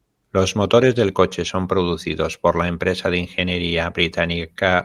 Los motores del coche son producidos por la empresa de ingeniería británica